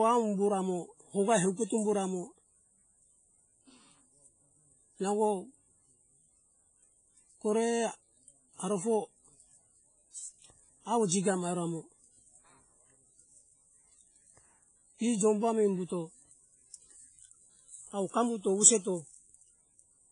a umburamo houga augeto umburamo nango korere arofo awo jigamaura mo e joubu ami umbuto awo kambuto wuseto